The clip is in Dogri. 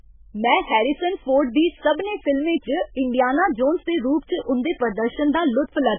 में हैरिसन फोर्ड दी सभनें फिल्में च इंडियाना जोन्स दे रूप च उं'दे प्रदर्शन दा लुत्फ